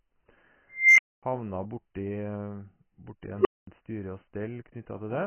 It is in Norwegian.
havna borti borti en styre og stell knytta til dét.